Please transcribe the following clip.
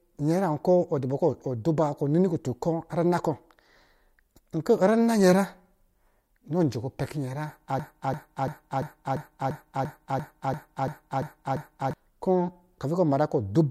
nyɛnyra nwa kɔ̄ ɔ dɔ bɔ kɔ̄ p duba kɔ̄ nini kutu kɔ̄ rina kɔ̄, nkɔ̄ rina nyɛnyra nɔ jɛ kɔ̄ pɛ kɔ̄ nyɛ nyra adɔ kɔ̄, ka ti kɔ ma nyra kɔ duba